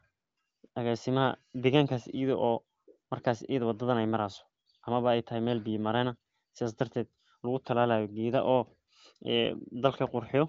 agasimaha deqanqasii, idho oo markasi wadadhan ay marixayso amaba ay taxay mel biya maren sidhas dartedh lagutalayo gedha oo dalka qurxiyo,